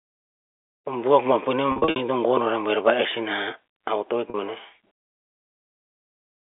O buok bo a boen ito gonn o ra oer va ess inah otoet boneh.